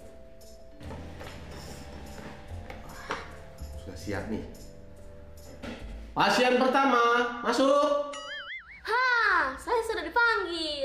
Sudah siap nih. Pasien pertama, masuk. Hah saya sudah dipanggil.